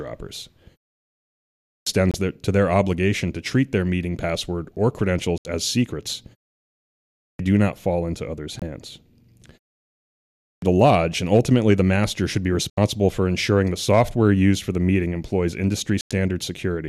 eavesdroppers. extends to their obligation to treat their meeting password or credentials as secrets do not fall into others' hands. the lodge and ultimately the master should be responsible for ensuring the software used for the meeting employs industry standard security,